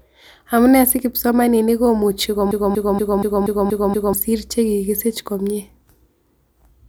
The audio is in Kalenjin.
Amunee si kipsomaninik komuchi komoik kosiir che kikisiich komie